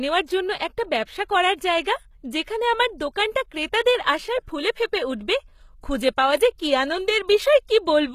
নেওয়ার জন্য একটা ব্যবসা করার জায়গা, যেখানে আমার দোকানটা ক্রেতাদের আসায় ফুলে ফেঁপে উঠবে, খুঁজে পাওয়া যে কী আনন্দের বিষয় কি বলব।